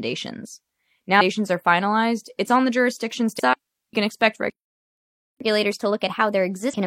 recommendations. Now recommendations are finalized, it's on the jurisdictions stateside, can expect regulators to look at how their existing can